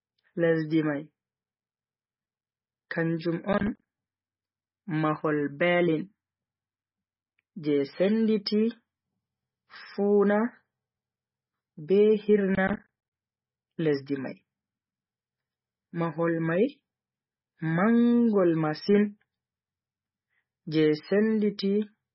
lesdi mai kanjum on mahol berlin je senditi fuuna be hirna lesdi mai. mahol mai mangol masin je senditi